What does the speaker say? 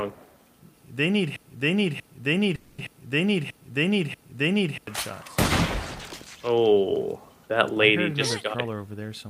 They need headshots. Oh, that lady just got crawler over there